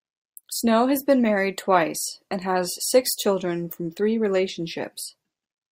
Snow has been married twice, and has six children from three relationships.